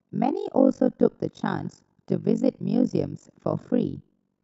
many also took the chance to visit museums for free